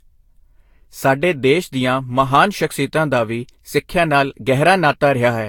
ਸਾਡੇ ਦੇਸ਼ ਦੀਆਂ ਮਹਾਨ ਸ਼ਖ਼ਸੀਅਤਾਂ ਦਾ ਵੀ ਸਿੱਖਿਆ ਨਾਲ ਗਹਿਰਾ ਨਾਤਾ ਰਿਹਾ ਹੈ।